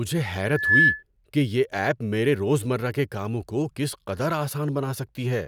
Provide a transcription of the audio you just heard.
مجھے حیرت ہوئی کہ یہ ایپ میرے روزمرہ کے کاموں کو کس قدر آسان بنا سکتی ہے۔